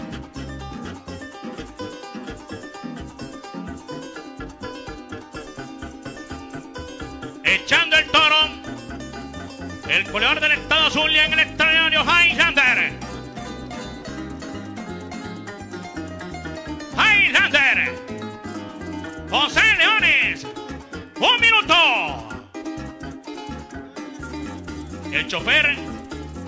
Echando el toro. El color del estado Zulia en el extraordinario Highlander. José Leones, un minuto. El chofer